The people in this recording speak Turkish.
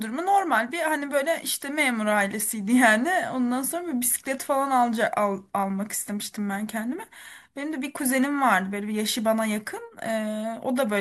durumu normal bir hani böyle işte memur ailesiydi yani. Ondan sonra bir bisiklet falan alca, al- almak istemiştim ben kendime. Benim de bir kuzenim vardı böyle bir yaşı bana yakın. E, o da böyle